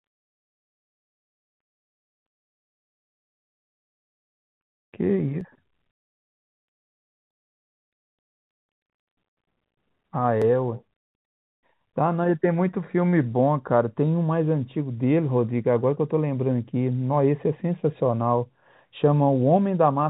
Que Ah, é, ué. Ah, não, ele tem muito filme bom, cara. Tem um mais antigo dele, Rodrigo, agora que eu tô lembrando aqui. Não, esse é sensacional. Chama O Homem da